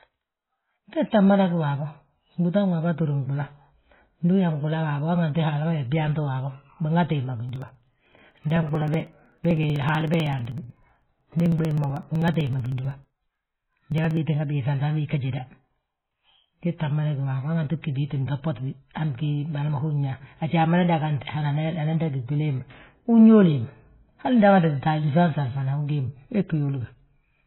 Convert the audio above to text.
Wee tta mada yaale waabo, gbúuta waabo tta húri nɓula, ndu uyaa nɓula waabo, hanganti Haala ma yaa gyaanti waabo binŋati hemma bindúba. be Haala ma hi yaantibà, njalima biiga biiŧante hamma bigaa jéda, gii tta mada gí waabo, hanganti bgi bii ttin ntoboto bi, han ana dangi gwili hemma. Unyóole hemma, hal ndagante tita alúŧi han salfana ugí hemma, wee ggí yóoli ga,